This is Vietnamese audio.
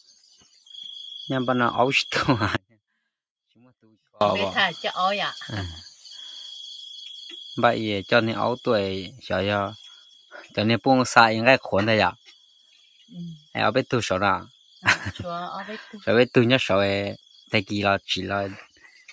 nhằm bên nào ấu tàu à có bỏ thả cho ấu dạ vậy cho nên áo tuổi sợ cho cho nên bông sai những cái khuẩn này dạ ừ. em biết tôi sợ nào rồi với tôi nhớ sợ tại kỳ là chỉ là